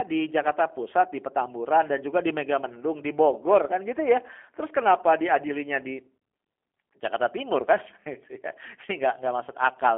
di Jakarta Pusat di Petamburan dan juga di Megamendung di Bogor kan gitu ya terus kenapa diadilinya di Jakarta Timur kan. Gitu ya. Ini nggak nggak masuk akal